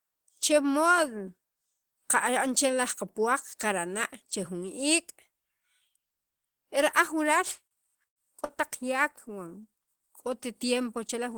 cher mod qa qana'n chiran laj kapuwa kira'na che jun iik' e ra'aj wural k'ot taq yak k'ot ritiempo